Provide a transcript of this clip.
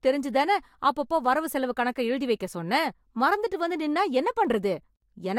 தெரிஞ்சுதானே அப்பப்போ வரவு செலவு கணக்கை எழுதி வைக்க சொன்னேன்.... மறந்துட்டு வந்து நின்னா என்ன பண்றது?